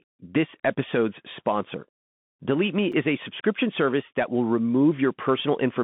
this episode's sponsor. Delete Me is a subscription service that will remove your personal